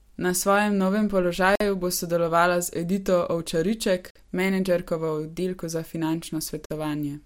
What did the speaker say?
Na svojem novem položaju bo sodelovala z Edito Ovčariček, menedžerko v oddelku za finančno svetovanje.